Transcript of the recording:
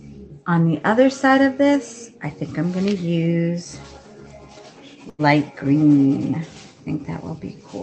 other side of this, I think I'm going to use light green. I think that will be